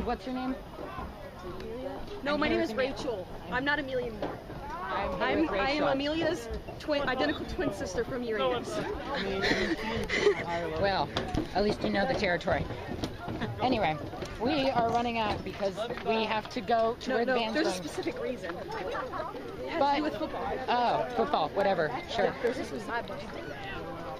What's your name? No, I'm my name is Rachel. I'm not Amelia anymore. I'm, I'm I am Amelia's twin, identical twin sister from Uranus. well, at least you know the territory. Anyway, we are running out because we have to go to no, where the no, band's there's going. a specific reason. But, with football. Oh, football, whatever, sure.